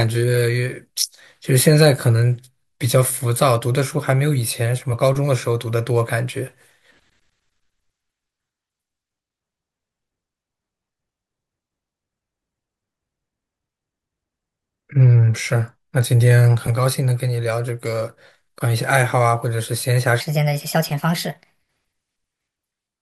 觉也，就是现在可能比较浮躁，读的书还没有以前什么高中的时候读的多，感觉。嗯，是。那今天很高兴能跟你聊这个关于一些爱好啊，或者是闲暇时间的一些消遣方式。